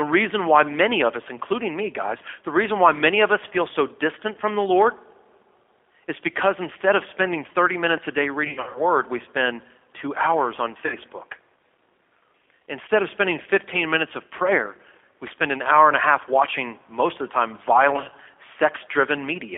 reason why many of us, including me, guys, the reason why many of us feel so distant from the Lord is because instead of spending 30 minutes a day reading our word, we spend two hours on Facebook Instead of spending 15 minutes of prayer, we spend an hour and a half watching, most of the time, violent, sex driven media.